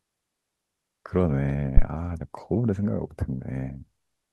그러네. 아, 나 거울을 생각을 못했네.